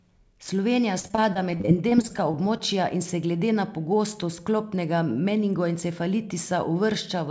Slovenija spada med endemska območja in se glede na pogostost klopnega meningoencefalitisa uvršča